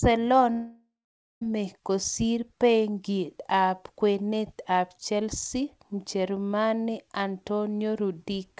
Barcelona kochome kosir Beki ab kwenet ab Chelsea, Mjerumani Antonio Rudiger.